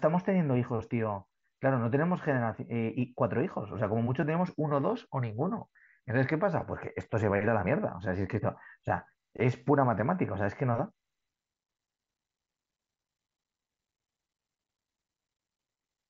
estamos teniendo hijos, tío. Claro, no tenemos generaci- eh, y cuatro hijos, o sea, como mucho tenemos uno, dos o ninguno. Entonces, ¿qué pasa? Pues que esto se va a ir a la mierda, o sea, si es que esto, o sea, es pura matemática, o sea, es que no da.